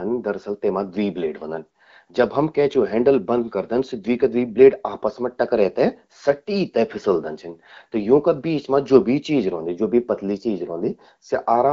तेमा दरअसल द्वी ब्लेड व्हंदन। जब हम कैंच्या हैंडल ते बंद करदन त सि ब्लेड आपस में टकरे ते सटी ते फिसलदन छिन। त यूंका बीच मां ज्वो भी चीज रौंदी, ज्वो भी पतली चीज रौंदि, स्या